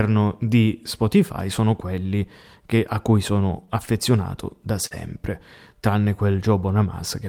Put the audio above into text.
di Spotify sono quelli che, a cui sono affezionato da sempre, tranne quel Joe Bonamassa che